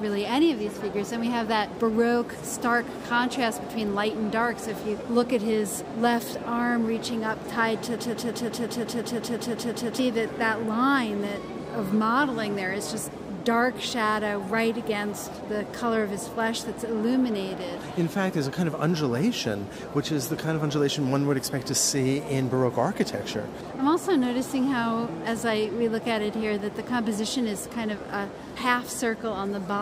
really any of these figures. And we have that baroque, stark contrast between light and dark. So if you look at his left arm reaching up tied to see that that line that of modeling there is just dark shadow right against the color of his flesh that's illuminated. In fact, there's a kind of undulation, which is the kind of undulation one would expect to see in Baroque architecture. I'm also noticing how, as I we look at it here, that the composition is kind of a half circle on the